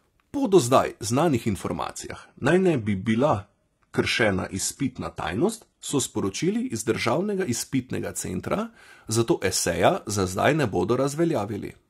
Po do zdaj znanih informacijah naj ne bi bila kršena izpitna tajnost, so sporočili z Državnega izpitnega centra, zato eseja za zdaj ne bodo razveljavili.